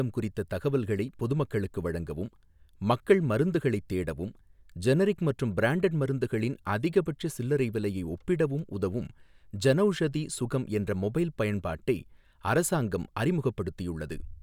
குறித்த தகவல்களை பொதுமக்களுக்கு வழங்கவும், மக்கள் மருந்துகளைத் தேடவும், ஜெனரிக் மற்றும் பிராண்டட் மருந்துகளின் அதிகபட்ச சில்லறை விலையை ஒப்பிடவும் உதவும் ஜனௌஷதி சுகம் என்ற மொபைல் பயன்பாட்டை அரசாங்கம் அறிமுகப்படுத்தியுள்ளது.